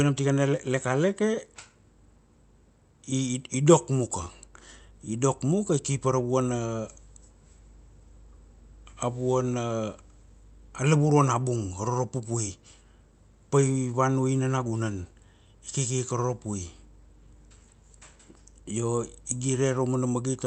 nam tikana lekaleke, i, idok muka. I dok muka i ki para vuana, a vuana, a lavurua na bung aro ra pupui. Pai vana uina nagunan. Kiki ka aro rapui. Io, igire ra mana magit